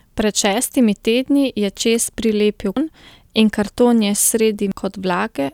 Pred šestimi tedni je čez prilepil in karton je sredi mehak od vlage